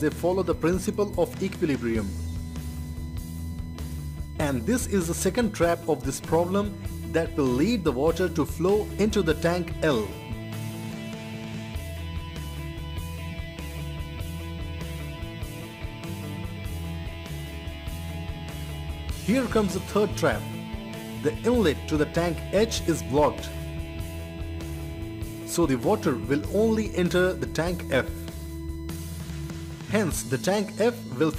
they follow the principle of equilibrium. And this is the second trap of this problem that will lead the water to flow into the tank L. Here comes the third trap. The inlet to the tank H is blocked so the water will only enter the tank F. Hence, the tank F will